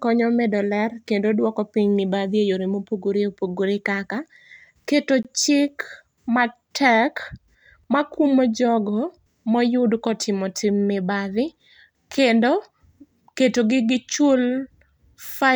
konyo medo ler kendo duoko piny mibadhi e yore ma opogore opogore kaka keto chik matek makumo jogo moyud kotimo tim mibadhi kendo keto gi gichul fine